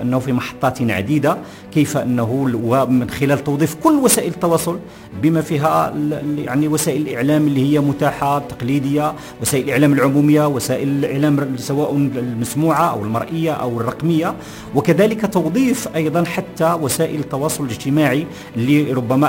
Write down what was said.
انه في محطات عديده كيف انه ومن خلال توظيف كل وسائل التواصل بما فيها يعني وسائل الاعلام اللي هي متاحه تقليديه، وسائل الاعلام العموميه، وسائل الاعلام سواء المسموعه او المرئيه او الرقميه، وكذلك توظيف ايضا حتى وسائل التواصل الاجتماعي اللي ربما